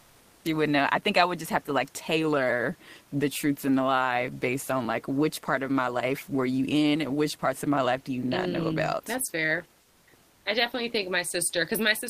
she would know. I think I would just have to like tailor the truths and the lie based on like which part of my life were you in and which parts of my life do you not mm, know about. That's fair. I definitely think my sister, because my